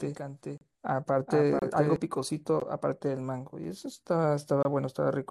picante, aparte, algo picosito, aparte del mango. Y eso estaba, estaba bueno, estaba